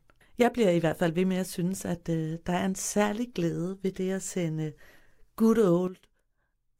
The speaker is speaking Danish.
Jeg bliver i hvert fald ved med at synes, at øh, der er en særlig glæde ved det at sende good old